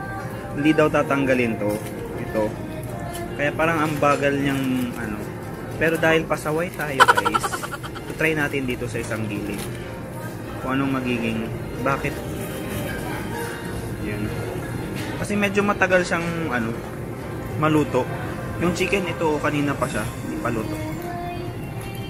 hindi daw tatanggalin to. Ito. Kaya parang ang bagal niyang ano. Pero dahil pasaway tayo guys, try natin dito sa isang gilid. Kung anong magiging, bakit. Yan. Kasi medyo matagal siyang ano, maluto. Yung chicken ito kanina pa siya, hindi pa luto.